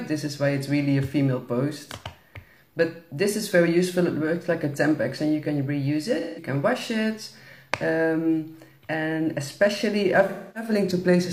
This is why it's really a female post. But this is very useful. It works like a Tampax and you can reuse it. can wash it. Um, and especially, I've traveling to places